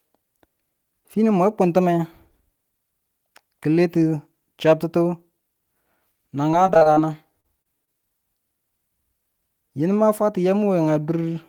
finu ma kung time ki letu chattitu kaan danang, yinu ma fwatu yamu we a dur